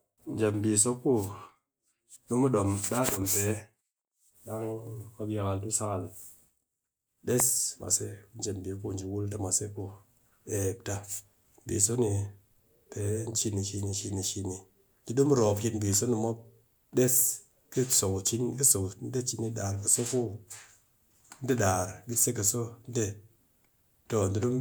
jep mbi si ku di mu dom, ɗaa dom pe, dang yakal taa ku sakal des mwase, jep mbi ku ji wul ta mwase ku ep ta, mbi so ni pe shini shini shini, dee ɗi mu ropp yit bii so ni mop des, ka so ku cini, ka so so ku cini, ɗaar ka so dee ɗaar, ɓitse ka so dee, toh dee ɗi mu